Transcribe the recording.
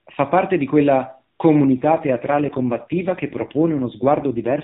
Fa parte di quella “comunità teatrale combattiva che propone uno sguardo diverso